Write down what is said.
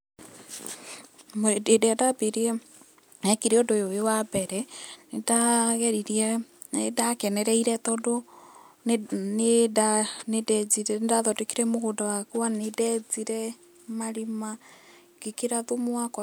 hĩndĩ ĩrĩa ndambirie ndekire ũndũ ũyũ wĩ wa mbere nĩndakenereire tondũ nĩndathondekire mũgũnda wakwa nĩ ndenjire marima ngĩkira thũmũũ wakwa